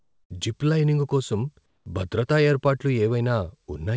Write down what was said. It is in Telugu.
జిప్ లైనింగ్ కోసం భద్రతా ఏర్పాట్లు ఏవైనా ఉన్నాయా